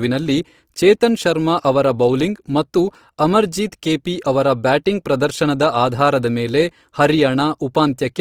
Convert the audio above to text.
ಋತುವಿನಲ್ಲಿ, ಚೇತನ್ ಶರ್ಮಾ ಅವರ ಬೌಲಿಂಗ್ ಮತ್ತು ಅಮರ್ಜಿತ್ ಕೇಪಿ ಅವರ ಬ್ಯಾಟಿಂಗ್ ಪ್ರದರ್ಶನದ ಆಧಾರದ ಮೇಲೆ ಹರಿಯಾಣ ಉಪಾಂತ್ಯಕ್ಕೆ